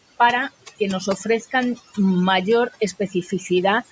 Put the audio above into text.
para que nos ofrezcan mayor especificidad